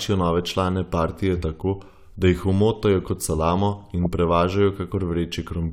nove člane partije tako, da jih omotajo kot salamo in prevažajo kakor vreče